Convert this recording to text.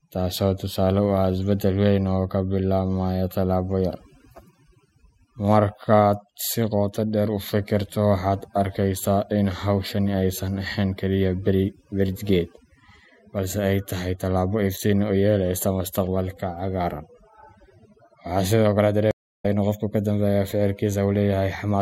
taasoo tusaale u ah isbeddel weyn oo ka bilaabmaya talaabo yar. Markaad si qoto dheer u fikirto, waxaad arkeysaa in hawshani aysan ahayn kaliya beerid geed, balse ay tahay tallaabo iftiin u yeelaysa mustaqbal cagaaran. Waxaa sidoo kale dareemaysaa in qofka ka dambeeya ficilkaasi uu leeyahay xamaasad,